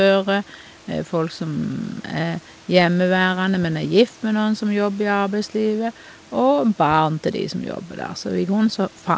uføre, folk som er hjemmeværende, men er gift med noen som jobber i arbeidslivet, og barn til de som jobber der, så i grunn så